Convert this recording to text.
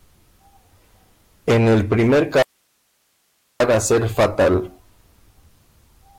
En el primer a ser fatal.